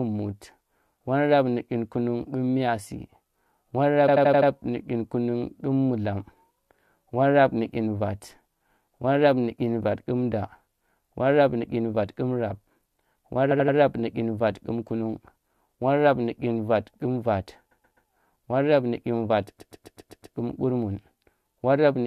mut, won rab nu dyin kunnun ƙum miyasi, won rab nu dyin kunnung ƙum mudlam, won rab nu dyin vat, won rab nu dyin vat da, won rap nu dyin vat ƙum rab won rab nu dyin vat kum kunnung, won rab nu dyin vat ƙum vat, won rab nu dyin vat ƙum kurmun, won rab nu